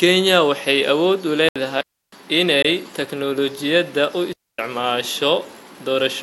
Kenya waxay awood u leedahay inay teknoolajiyada u isticmaasho